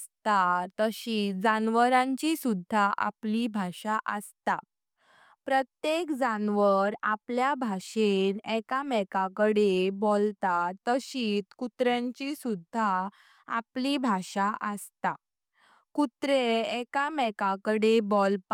अस्तात, तशीत जनावरांचें सुधा आपली भाषा असता । प्रत्येक जानवर आपल्या भाषेन एका मेकाकडे बोलता । तशीत कुतरांची सुधा आपली भाषा अस । कुत्रे एका मेकाकडे बोलपाक